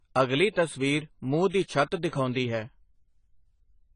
ਅਗਲੀ ਤਸਵੀਰ ਮੂੰਹ ਦੀ ਛੱਤ ਦਿਖਾਉਂਦੀ ਹੈ।